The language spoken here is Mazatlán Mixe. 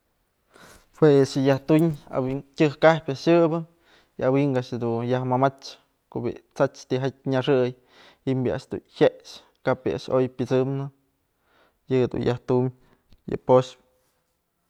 Jua a'ax yë yajtuñ awinkë tyëjk ajpë a'ax yëbë y awynkë a'ax dun yaj mëmach ko'o bi'i t'sach tijatyë nyaxëyji'im bi'i a'ax dun jyex kap ni'i a'ax oy pyësëmnë yë dun yajtum yë poxpë.